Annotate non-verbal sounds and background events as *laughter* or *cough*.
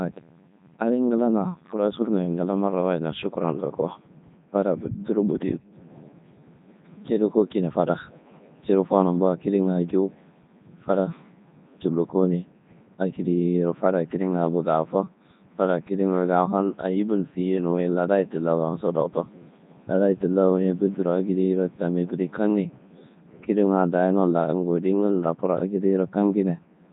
*noise* *hesitation* adi nglana furasurnoi nglana marawayidna šukurondo ko, fada boditiro bodiyi. Ciri kokine fada, ciri kowunum ba kidanga jowu, fada tullo kowone akediyiro fada kidanga wu gafo. Fadayi kidanga gafan, ayi bundo siyei no, wuyi ladayi tullo awono sodoko, ladayi tullo awone durdurra akediro tanne kude kanne kidanga dayino la ngowodingun dakuro akediyiro kankinia